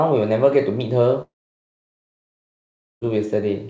now we'll never get to meet her zoo yesterday